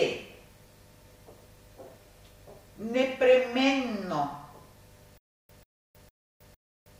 се. Непременно.